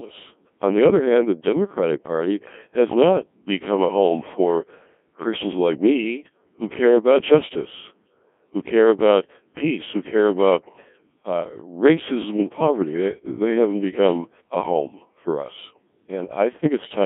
homeless. On the other hand, the Democratic Party has not become a home for Christians like me who care about justice, who care about peace, who care about uh, racism and poverty. They, they haven't become a home for us. And I think it's